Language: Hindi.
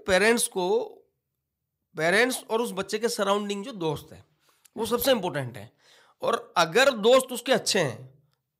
पेरेंट्स को पेरेंट्स और उस बच्चे के सराउंडिंग जो दोस्त हैं वो सबसे इम्पोर्टेंट है और अगर दोस्त उसके अच्छे हैं